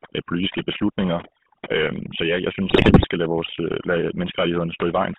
øh, politiske beslutninger, Øhm, så ja, jeg synes ikke, at vi skal lade, vores, øh, lade menneskerettighederne stå i vejen